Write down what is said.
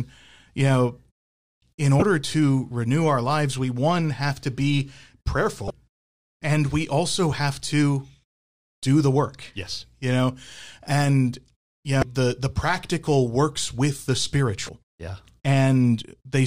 you know, in order to renew our lives, we one have to be prayerful. And we also have to do the work. Yes. You know, and you the the practical works with the spiritual. Yeah. And they